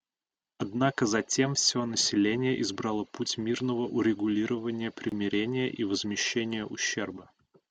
Однако затем все население избрало путь мирного урегулирования, примирения и возмещения ущерба.